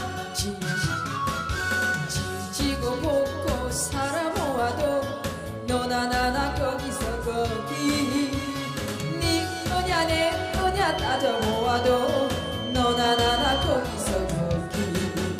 지지고 볶고 살아 모아도 너나 나나 거기서 거기 네 거냐 내 거냐 따져 모아도 너나 나나 거기